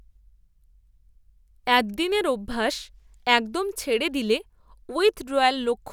অ্যাদ্দিনের অভ্যাস, একদম ছেড়ে দিলে, উইথড্রয়াল লক্ষণ